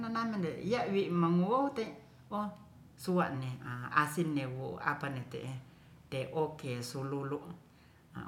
ngananamende iya'wi manguwowu tei' oh suwa'ne a asin newo apane te'e te'oke sululu a